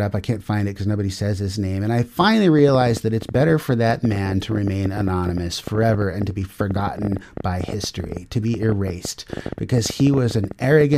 up, I can't find it because nobody says his name. And I finally realized that it's better for that man to remain anonymous forever and to be forgotten by history, to be erased, because he was an arrogant,